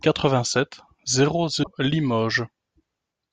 quatre-vingt-sept, zéro zéro Limoges